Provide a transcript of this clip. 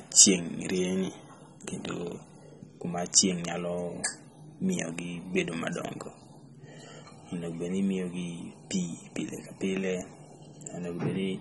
chieng' rienye, kendo kuma chieng' nyalo miyogi gi bedo madongo. Onegobedni imiyogi pi pile ka pile, onegobedni